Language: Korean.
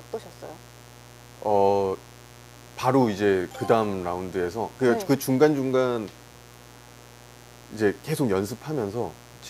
어떠셨어요? 어 바로 이제 그 다음 라운드에서 그, 네. 그 중간 중간 이제 계속 연습하면서